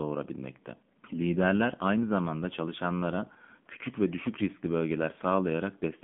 doğurabilmekte. Liderler aynı zamanda çalışanlara küçük ve düşük riskli bölgeler sağlayarak